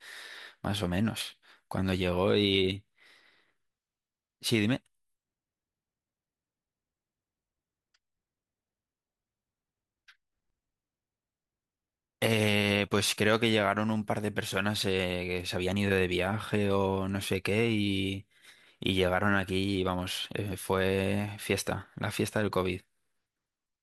más o menos, cuando llegó y... Sí, dime. Eh, pues creo que llegaron un par de personas eh, que se habían ido de viaje o no sé qué y, y llegaron aquí y vamos, eh, fue fiesta, la fiesta del COVID.